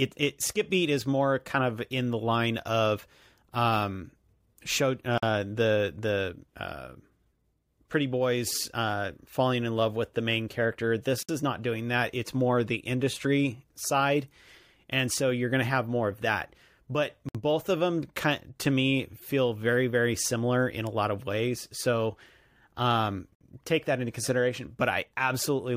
it it skip beat is more kind of in the line of um show uh, the the uh, pretty boys uh, falling in love with the main character. This is not doing that. It's more the industry side, and so you're going to have more of that. But both of them, kind, to me, feel very very similar in a lot of ways. So um, take that into consideration. But I absolutely